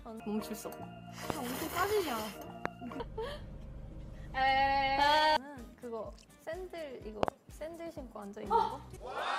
전 멈출 수 없고. 엄청 빠지지 않았어? 에. 아. 저는 그거 샌들 이거 샌들 신고 앉아 있는 거 어?